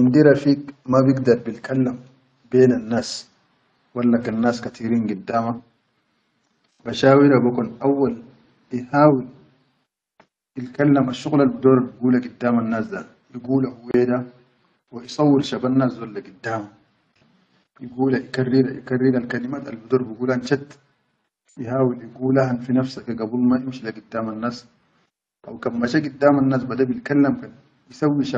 indi rafig ma bigdar bilkallam belan nas walla kan nas kateerin giddama, ba shawira be kon auwal ihawil ilkallam asshuqulal bidor bi gula giddaman nas da igula hu weda wa issawur shaban nas dol da giddama igula ikarrida ikarrida kalimat al bigulan chat ihawil igula fi nafsa ke da gabul ma imshi le giddaman nas bele bil kamal kan bisawwi.